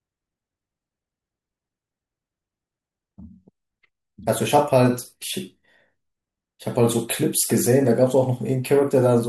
Also ich habe halt, ich, Ich habe halt so Clips gesehen, da gab es auch noch einen Charakter, der so